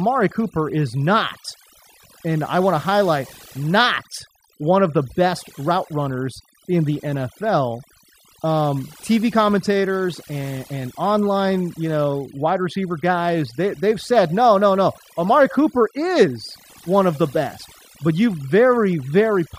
Amari Cooper is not, and I want to highlight, not one of the best route runners in the NFL. Um, TV commentators and, and online, you know, wide receiver guys, they, they've said, no, no, no, Amari Cooper is one of the best. But you very, very